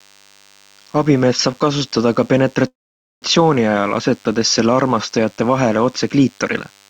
Abimeest saab kasutada ka penetratsiooni ajal asetades selle armastajate vahele otse kliitorile.